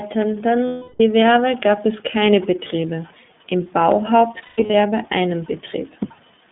Gewerbe gab es keine Betriebe, im Bauhauptgewerbe einen Betrieb.